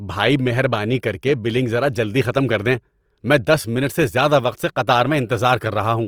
بھائی، مہربانی کر کے بلنگ ذرا جلدی ختم کر دیں! میں دس منٹ سے زیادہ وقت سے قطار میں انتظار کر رہا ہوں۔